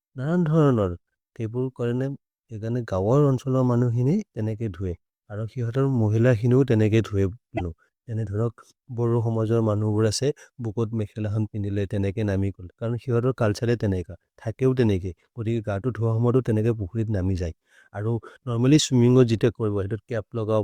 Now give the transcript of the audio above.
ननन् रन रन। तेपुर् करेने गद्वे रन गवर् अन्सल मनुहिनि तेनेगे धुए, अरु किसुमे मेने के धुए रन। जेने दुरक् बुरुल् होमोजर् मनुहुर से बुकोत् मेखेल हन् पिनिले तेनेगे नमिकुल्। करुन् किसुमे खेबुरे कल्सरे तेनेगे, थ केबुरे तेनेगे। कोरि गद्दु धुअ मनु तेनेगे पुहुरित् नमिकुल्। अरु नोर्मलन् सुमिन्गो जितक् बुरुल्, क्यप्लगव,